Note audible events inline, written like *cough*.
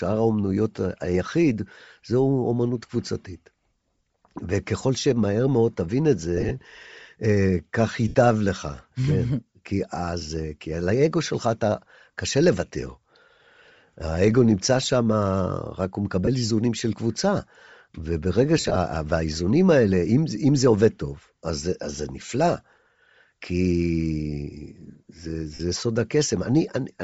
שאר האומנויות היחיד, זו אומנות קבוצתית. וככל שמהר מאוד תבין את זה, אה, כך ייטב לך, *laughs* כן. כי אז, אה, כי על האגו שלך אתה קשה לוותר. האגו נמצא שם, רק הוא מקבל איזונים של קבוצה. וברגע שה... והאיזונים האלה, אם, אם זה עובד טוב, אז, אז זה נפלא. כי זה, זה סוד הקסם. אני, אני,